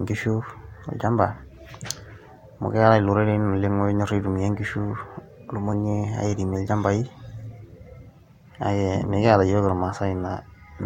ingishu olchampa , amu keetai ilroren oleng onyor aitumia ingishu , irmongi airemie ilchampai , mikiata iyiok irmaasai inaa